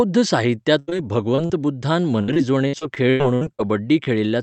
बौध्द साहित्यांतूय भगवंत बुध्दान मनरिजवणेचो खेळ म्हणून कबड्डी खेळिल्ल्याचो